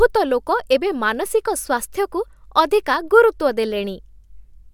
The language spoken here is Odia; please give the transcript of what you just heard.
ବହୁତ ଲୋକ ଏବେ ମାନସିକ ସ୍ୱାସ୍ଥ୍ୟକୁ ଅଧିକା ଗୁରୁତ୍ଵ ଦେଲେଣି ।